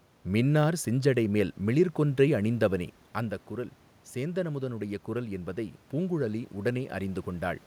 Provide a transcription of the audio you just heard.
மின்னார் செஞ்சடைமேல் மிளிர்கொன்றை அணிந்தவனே அந்தக் குரல் சேந்தன் அமுதனுடைய குரல் என்பதை பூங்குழலி உடனே அறிந்து கொண்டாள்.